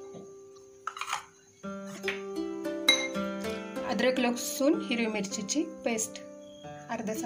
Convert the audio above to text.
अद्रक लसूण हिरवी मिरचीची पेस्ट अर्धा